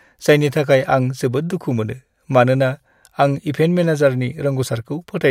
जायनि थाखाय आं जोबोद दुखु मोनो, मानोना आं इभेन्ट मेनेजारनि रोंग'सारखौ